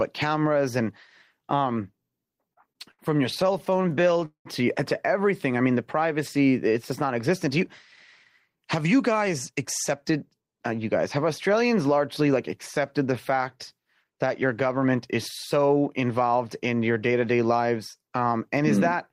but cameras and um, from your cell phone bill to to everything. I mean, the privacy it's just non-existent. Do you have you guys accepted? Uh, you guys have Australians largely like accepted the fact that your government is so involved in your day-to-day lives, um, and is mm. that